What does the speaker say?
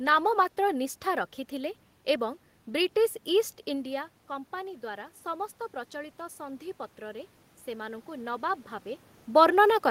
ନାମମାତ୍ର ନିଷ୍ଠା ରଖିଥିଲେ ଏବଂ ବ୍ରିଟିଶ ଇଷ୍ଟଇଣ୍ଡିଆ କମ୍ପାନୀ ଦ୍ୱାରା ସମସ୍ତ ପ୍ରଚଳିତ ସନ୍ଧିପତ୍ରରେ ସେମାନଙ୍କୁ ନବାବ ଭାବେ ବର୍ଣ୍ଣନା